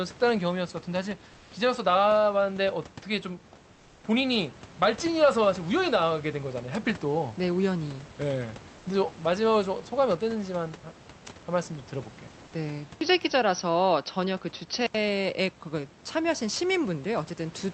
색다른 경험이었을 것 같은데 사실 기자로서 나가봤는데 어떻게 좀 본인이 말진이라서 사실 우연히 나가게 된 거잖아요. 하필 또. 네, 우연히. 예. 네. 근데 마지막으로 좀 소감이 어땠는지만 한 말씀 좀 들어볼게요. 네, 취재 기자라서 전혀 그 주체에 그거 참여하신 시민분들 어쨌든 두